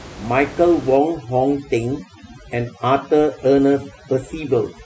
Michael Wong Hong Teng and Arthur Ernest Percival